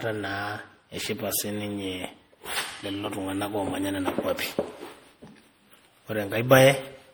naa eshipa sininye lelo tung'anak omanya nena kuapi ore enkae baye